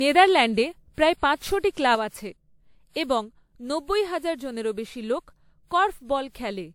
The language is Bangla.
নেদারল্যান্ডে প্রায় পাঁচশোটি ক্লাব আছে এবং নব্বই হাজার জনেরও বেশি লোক কর্ফবল খেলে।